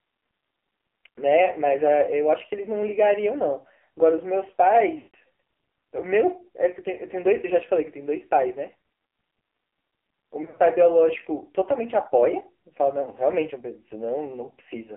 né? Mas ah, eu acho que eles não ligariam, não. Agora, os meus pais. O meu é que eu tenho, eu tenho dois. Eu já te falei que eu tenho dois pais, né? O meu pai biológico totalmente apoia. Fala, não, realmente não precisa, não, não precisa.